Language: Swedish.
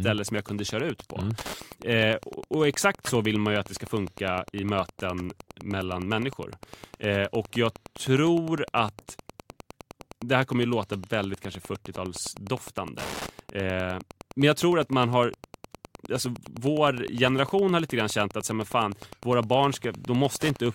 ställe mm. som jag kunde köra ut på. Mm. Eh, och, och exakt så vill man ju att det ska funka i möten mellan människor. Eh, och jag tror att det här kommer ju låta väldigt kanske 40-talsdoftande. Eh, men jag tror att man har Alltså, vår generation har lite grann känt att så, men fan, våra barn ska, de måste inte